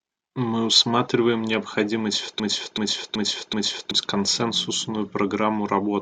Мы усматриваем необходимость в том, консенсусную программу работы.